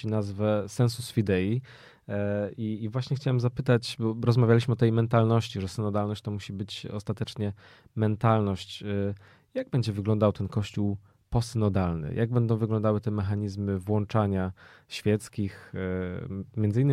nazwę Sensus Fidei. E, I, I, właśnie chciałem zapytać, bo rozmawialiśmy o tej mentalności, że synodalność to musi być ostatecznie mentalność. E, jak będzie wyglądał ten kościół posynodalny? Jak będą wyglądały te mechanizmy włączania świeckich, e, między